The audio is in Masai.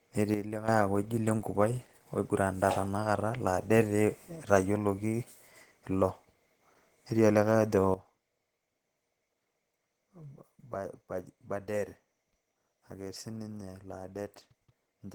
netii likay oji lenkupae oiguranita tena kata laa det etayioloki ilo netii olikay ojo baja baderr ake siininye laa det ninche